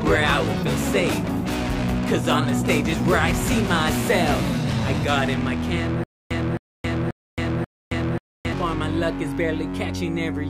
where I will feel safe. Cause on the stage is where I see myself. I got in my Camry, far, my luck is barely catching every